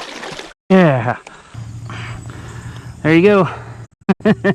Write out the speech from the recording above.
Yeah. There you go.